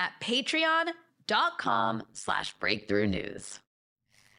at patreon.com slash breakthrough news.